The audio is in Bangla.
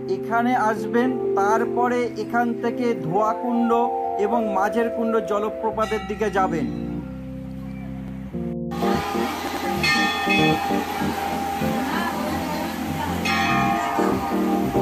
এখানে আসবেন তারপরে এখান থেকে ধোয়াকুণ্ড এবং মাঝের কুণ্ড জলপ্রপাতের দিকে যাবেন